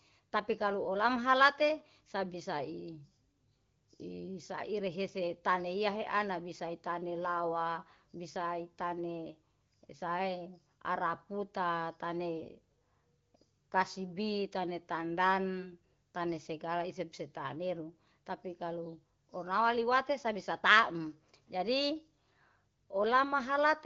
tapi kalo olama halate sabisai i saire hese taneiya heana bisa tane lawa bisa tane sae araputa, tane kasibi, tane tandan, tane segala isi bisa tane. Tapi kalu olama liwati samisa taem jadi olama halate